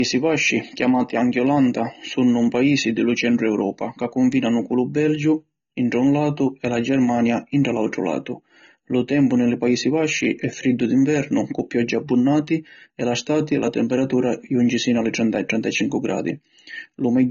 Paisi Vasci, chiamati anchi Olanda, sunnu un paisi di lu centru Europa ca cunfinanu cu lu Belgiu intra un latu e la Germania intra l’autru latu. Lu tempu ni li Paisi Vasci è friddu di nvernu cu pioggi abbunnati e la stati la temperatura junci sinu a li trenta - trentacincu gradi. Lu megghiu